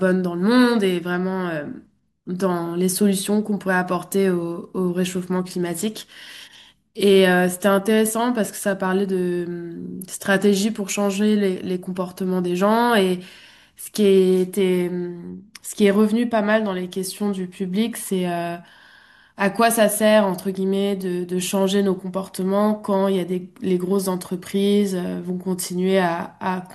dans le monde et vraiment euh, dans les solutions qu'on pourrait apporter au, au réchauffement climatique. Et euh, c'était intéressant parce que ça parlait de euh, stratégies pour changer les, les comportements des gens ce qui était, ce qui est revenu pas mal dans les questions du public, c'est euh, à quoi ça sert, entre guillemets, de, de changer nos comportements quand il y a des, les grosses entreprises euh, vont continuer à, à